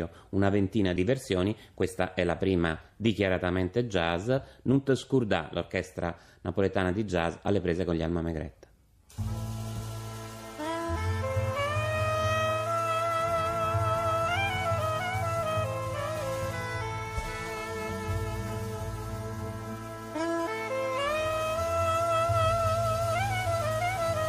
una ventina di versioni, questa è la prima dichiaratamente jazz, Nunt Scurda, l'orchestra napoletana di jazz, alle prese con gli Alma Megret.